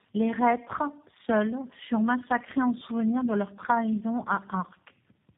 Les reîtres, seuls, furent massacrés en souvenir de leur trahison à Arques.